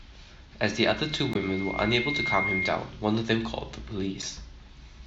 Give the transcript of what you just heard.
as the other two women were unable to calm him down one of them called the police